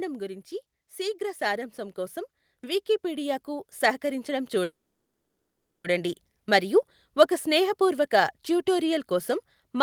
గురించి శీఘ్ర సారాంశం కోసం, వికీపీడియాకు సహకరించడం చూడండి, మరియు ఒక స్నేహపూర్వక ట్యుటోరియల్ కోసం,